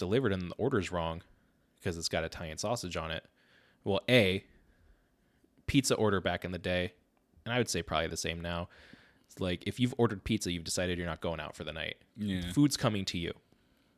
delivered and the order's wrong because it's got Italian sausage on it. Well, A, pizza order back in the day, and I would say probably the same now. It's like if you've ordered pizza, you've decided you're not going out for the night. Yeah. Food's coming to you.